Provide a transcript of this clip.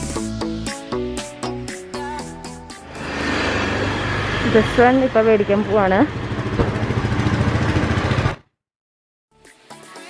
bus one ഇപ്പം മേടിക്കാൻ പോവാണ്